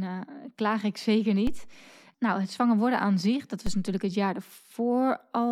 uh, klaag ik zeker niet. Nou, het zwanger worden aan zich, dat was natuurlijk het jaar ervoor